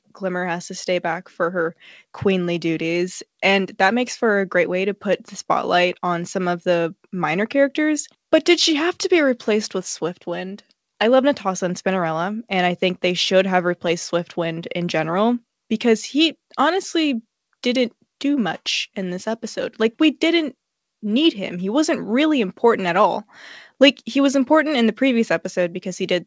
Glimmer has to stay back for her queenly duties, and that makes for a great way to put the spotlight on some of the minor characters. But did she have to be replaced with Swiftwind? I love Netossa and Spinnerella, and I think they should have replaced Swiftwind in general because he honestly didn't do much in this episode. Like, we didn't need him, he wasn't really important at all like he was important in the previous episode because he did